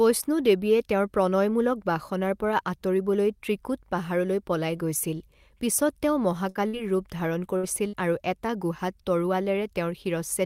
বৈষ্ণো দেৱীয়ে তেওঁৰ প্ৰণয়মূলক বাসনাৰ পৰা আঁতৰিবলৈ ত্ৰিকুট পাহাৰলৈ পলাই গৈছিল, পিছত তেওঁ মহাকালীৰ ৰূপ ধাৰণ কৰিছিল আৰু এটা গুহাত তৰোৱালেৰে তেওঁৰ শিৰচ্ছেদ